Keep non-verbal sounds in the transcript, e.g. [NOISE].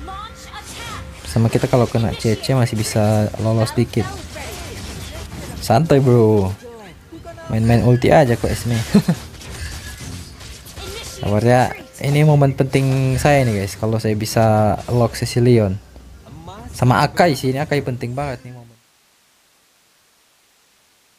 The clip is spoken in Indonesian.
sama kita kalau kena CC masih bisa lolos dikit santai bro main-main ulti aja kok ini sabarnya [LAUGHS] ini momen penting saya nih guys kalau saya bisa lock Cecilion sama Akai sih ini Akai penting banget nih momennya